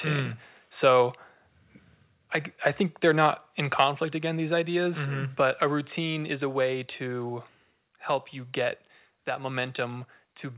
Mm. So I, I think they're not in conflict again, these ideas, mm-hmm. but a routine is a way to help you get that momentum to